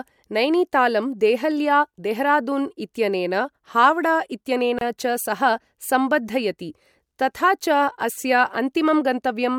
नैनीतालं, देहल्या, देहरादून् इत्यनेन, हावड़ा इत्यनेन च सह सम्बद्धयति तथा च अस्य अन्तिमं गन्तव्यं